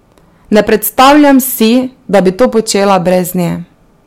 Ne predstavljam si, da bi to počela brez nje.